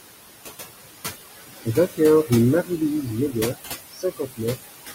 vingt et un rue Marie-Louise Meyer, cinquante-neuf,